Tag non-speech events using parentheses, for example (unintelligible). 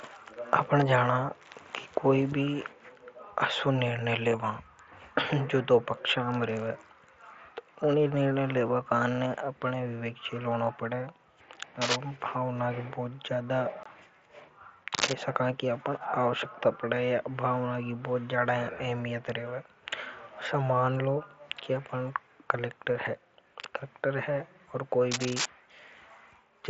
अपन जाना की कोई भी असो निर्णय लेबा में जो दो पक्षा में रेवे उन्हीं निर्णय लेबा काने अपन है विवेकशील होनी पड़े। (unintelligible) जसा मान लो अपन कलेक्ट है ओर कोई भी